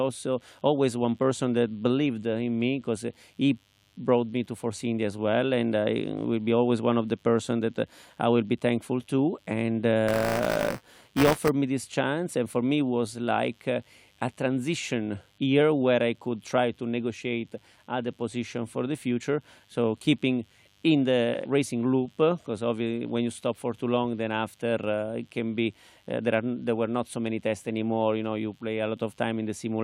also always one person that believed in me because he brought me to Force India as well, and I will be always one of the person that uh, I will be thankful to. And uh, he offered me this chance, and for me was like uh, a transition year where I could try to negotiate other position for the future. So keeping in the racing loop because obviously when you stop for too long then after uh, it can be uh, there are there were not so many tests anymore you know you play a lot of time in the